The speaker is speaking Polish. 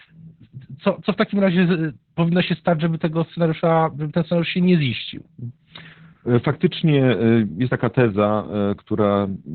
co, co w takim razie z, e, powinno się stać, żeby tego scenariusza, żeby ten scenariusz się nie ziścił? Faktycznie jest taka teza, która